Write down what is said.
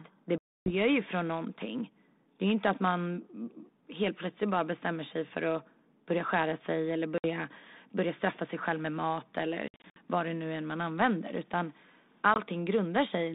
det börjar ju från någonting. Det är ju inte att man helt plötsligt bara bestämmer sig för att börja skära sig eller börja, börja straffa sig själv med mat eller vad det nu än man använder. Utan allting grundar sig i